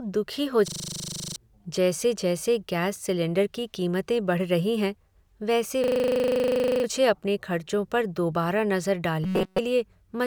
दुखी हो जैसे जैसे गैस सिलेंडर की कीमतें बढ़ रही हैं, वैसे मुझे अपने खर्चों पर दोबारा नजर डालने के लिए